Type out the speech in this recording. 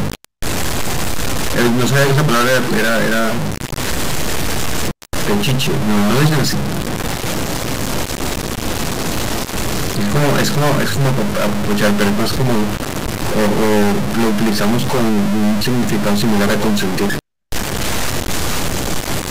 Eh, No sabía que esa palabra era, era, era pechiche. No, no dicen así. Es como, es como, es como apap- apapachar, pero es más como, o, o lo utilizamos con un significado similar a consentir.